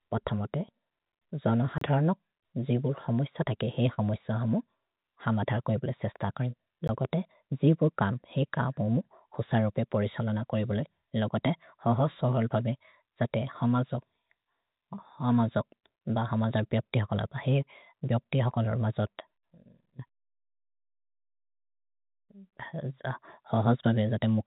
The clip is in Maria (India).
पथमते, जन हधरनक् जिबुर् हमस दकि हेइ हमस हमु। हमधर् कोइबुले सेस्त करि। लोगते, जिबुर् कम्, हेइ कम् हुमु हुस रोपे परिसलन कोइबुले। लोगते, हहसहोल् भबे जते हमसोग्, हमसोग् ब हमसर् ब्यप्तिहकोलर्। भ हेइ ब्यप्तिहकोलर् मजोत् हहस् भबे जते